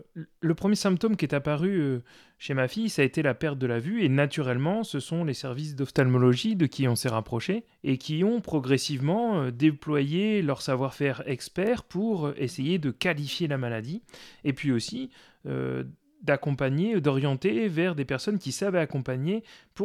le premier symptôme qui est apparu euh, chez ma fille, ça a été la perte de la vue, et naturellement, ce sont les services d'ophtalmologie de qui on s'est rapproché et qui ont progressivement euh, déployé leur savoir-faire expert pour essayer de qualifier la maladie, et puis aussi d'accompagner, d'orienter vers des personnes qui savent accompagner pour